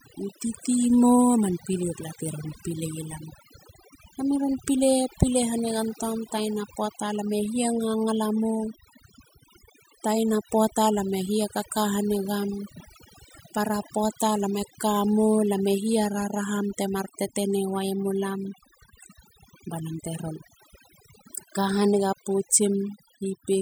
U titimou. man pile tala teron pile lani lam. lame ron pile. pile ha nigantuam. tayina puata lame hia kaka hanigam. para ouata lame kamo lame hia raraham temar tetene wayemulam. balam teron ka haniga potsim. hipegi